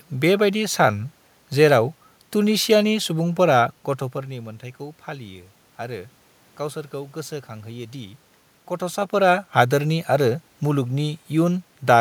बेबादि सान जेराव तुनिसियानि सुबुंफोरा गथ'फोरनि मोन्थाइखौ फालियो आरो गावसोरखौ गोसो खांहोयो दि गथ'साफोरा हादोरनि आरो मुलुगनि इयुन